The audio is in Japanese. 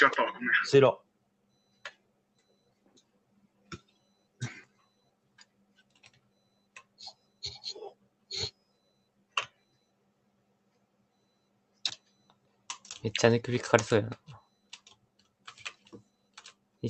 たわ、ごめん。水路。めっちゃね首かかりそうやな